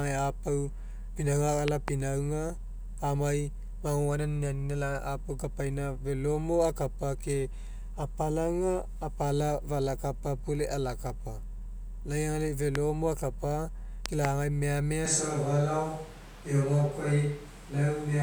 gaina ninianina lagai apau kapaina felomo akapa ke apala aga apala falakapa puo lai alakapa lai aga lai felo mo akapa lagai megamega falao eoma kai lau